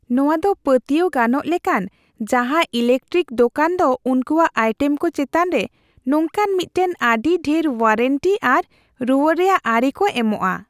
ᱱᱚᱶᱟ ᱫᱚ ᱯᱟᱹᱛᱭᱟᱹᱣ ᱜᱟᱱᱚᱜ ᱞᱮᱠᱟᱱ ᱡᱟᱦᱟᱸ ᱤᱞᱮᱠᱴᱨᱮᱠ ᱫᱳᱠᱟᱱ ᱫᱚ ᱩᱱᱠᱩᱭᱟᱜ ᱟᱭᱴᱮᱢ ᱠᱚ ᱪᱮᱛᱟᱱ ᱨᱮ ᱱᱚᱝᱠᱟᱱ ᱢᱤᱫᱴᱟᱝ ᱟᱹᱰᱤ ᱰᱷᱮᱨ ᱳᱣᱟᱨᱮᱱᱴᱤ ᱟᱨ ᱨᱩᱣᱟᱹᱲ ᱨᱮᱭᱟᱜ ᱟᱹᱨᱤ ᱠᱚ ᱮᱢᱚᱜᱼᱟ ᱾